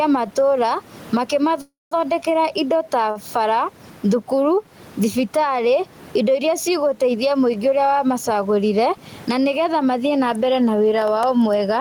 matũũra, makĩmathondekera indo ta bara, thukuru, thibitarĩ indo irĩa cigũteithia mũingĩ ũrĩa wamacagũrire, na nĩ getha mathiĩ na mbere na wĩra wao mwega,